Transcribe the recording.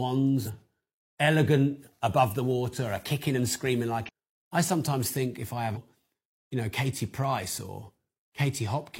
swans are elegant above the water, are kicking and screaming like I sometimes think if I have well, you know, Katie Price or Katie Hopkins